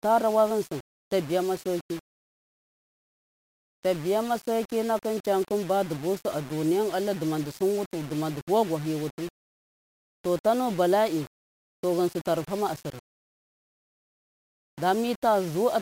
ta biyama sauki tabiyama sauki nakɨn can kɨn badu busu a duniya allah dɨma ndɨ sɨn wutu dɨma ndɨ vuwagwahɨ wutu to tanu balai to ghɨnsɨ ta rɨfama asiri dam mi ta zu